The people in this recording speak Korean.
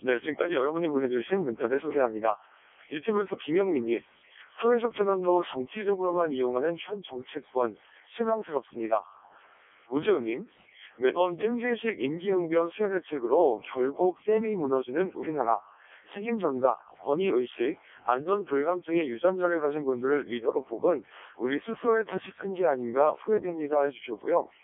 네, 지금까지 여러분이 보내주신 문자들 소개합니다. 유튜브에서 김영민님, 사회적 재난도 정치적으로만 이용하는 현 정치권 실망스럽습니다. 우재우님, 매번 땜질식 임기응변 수혜 대책으로 결국 댐이 무너지는 우리나라. 책임전가, 권위의식, 안전불감증의 유전자를 가진 분들을 리더로 뽑은 우리 스스로의 탓이 큰 게 아닌가 후회됩니다 해주셨고요.